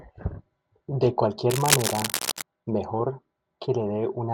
De cualquier manera mejor que le de una